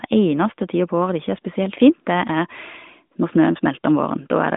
Den eneste tida på året det ikke er spesielt fint, det er når snøen smelter om våren, da er